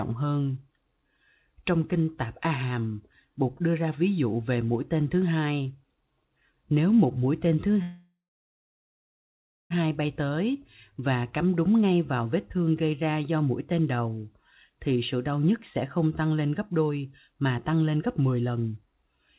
trọng hơn trong kinh tạp a hàm bụt đưa ra ví dụ về mũi tên thứ hai nếu một mũi tên thứ hai bay tới và cắm đúng ngay vào vết thương gây ra do mũi tên đầu thì sự đau nhức sẽ không tăng lên gấp đôi mà tăng lên gấp 10 lần.